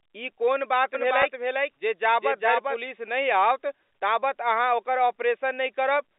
ई कोन बात भेलैक जे जाबत धरि पुलिस नहि आओत ताबत अहाँ ओकर ऑपरेशन नहि करब?